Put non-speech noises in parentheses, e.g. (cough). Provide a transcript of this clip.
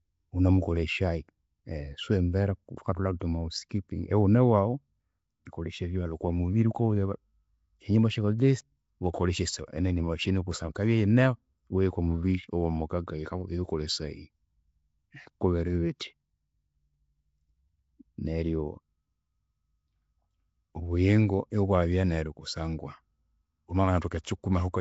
Ighunamukolesyayu, (hesitation) so embera kuthukathwalha yathuthya omwa house keeping. Ighune ewaghu iwakolesya ebyalha, okwamubiri ghukoya esyanjimba syaba guest, iwakolesya enani emachine kusangwa yikabya iyinehu, iweyayu okwamubiri oghomugaga eyikakukolesaya. Kubiribithya. Neryo obuyingo ibwabya neru kusangwa wamabya wangithoka ekyikumi